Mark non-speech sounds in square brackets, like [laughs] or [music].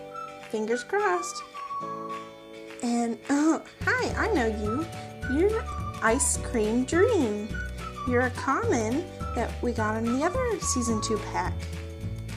Fingers crossed. And, [laughs] oh, hi, I know you. You're Ice Cream Dream. You're a common that we got in the other Season 2 pack.